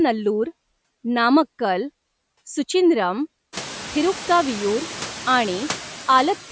नंगनल्लूर, नामक्कल, सुचिंद्रम, थिरुक्कावीयूर आणि